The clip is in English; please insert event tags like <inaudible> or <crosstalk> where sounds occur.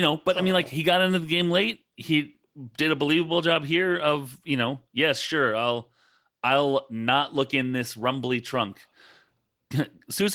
know, but I mean, oh. like he got into the game late he did a believable job here of you know yes sure I'll I'll not look in this rumbly trunk. <laughs> Sousa